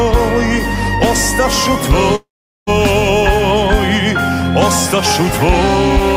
u tvoj, u tvoj